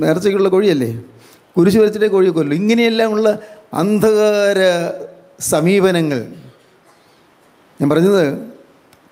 നേർച്ചയ്ക്കുള്ള കോഴിയല്ലേ കുരിശ് വെച്ചിട്ടേ കോഴി കൊല്ലു ഉള്ള അന്ധകാര സമീപനങ്ങൾ ഞാൻ പറഞ്ഞത്